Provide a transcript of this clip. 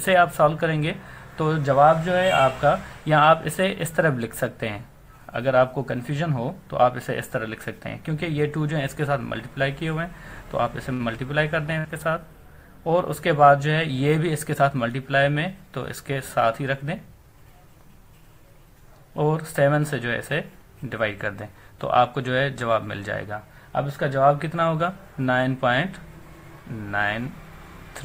इसे आप सॉल्व करेंगे तो जवाब जो है आपका या आप इसे इस तरह लिख सकते हैं अगर आपको कन्फ्यूजन हो तो आप इसे इस तरह लिख सकते हैं क्योंकि ये टू जो है इसके साथ मल्टीप्लाई किए हुए हैं तो आप इसे मल्टीप्लाई कर दें इसके साथ और उसके बाद जो है ये भी इसके साथ मल्टीप्लाई में तो इसके साथ ही रख दें और सेवन से जो है इसे डिवाइड कर दें तो आपको जो है जवाब मिल जाएगा अब इसका जवाब कितना होगा नाइन पॉइंट नाइन